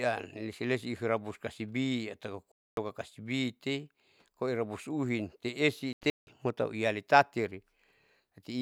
ian ilesi lesi rabusnkasibian ihaupoi iloka kasbian koirabus uhinte esite potu tauialitati